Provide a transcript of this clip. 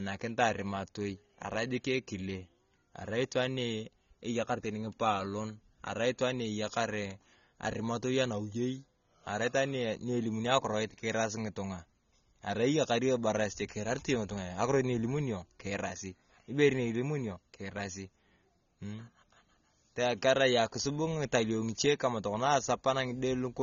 enakinitae arimatoi. Arai jik ekile itwaani ni eyakare teni ng’ipolon arai itwaan ni eyakare arimatoi anawiyei, arai itwaan ni ilimuni akuroit kiirasi ng’itong’a. Arai iyakar yong ibarasil, kiirarete yong ng’itung'a. Akuroit na ilimuni yong, kiirasi, ibere ni ilimuni yong kiirasi. Kerai akisub ng’italio ng’iche kama to kona asapan ang’ide